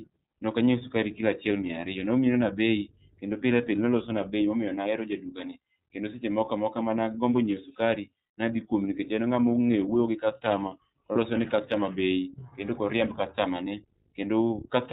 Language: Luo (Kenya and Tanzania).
nokanyieo sukari kilo achiel mia ario. Nominona bei kendo pile pile nolosona bei momio naero jadukani, kendo seche moka moka ma nagombo nyieo sukari nadhi kwome nikech en ng'ama ong'eyo wuoyo gi kastama, oloso ne kastama bei kendo okoriemb kastama ne kendo kastama